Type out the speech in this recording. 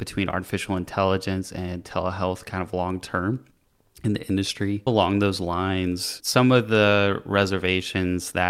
between artificial intelligence and telehealth kind of long term in the industry. Along those lines, some of the reservations